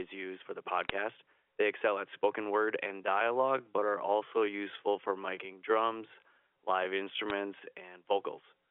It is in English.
use for the podcast. They excel at spoken word and dialogue, but are also useful for miking drums, live instruments, and vocals.